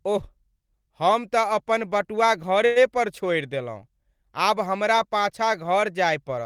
ओह, हम तँ अपन बटुआ घरे पर छोड़ि देलहुँ। आब हमरा पाछाँ घर जाय पड़त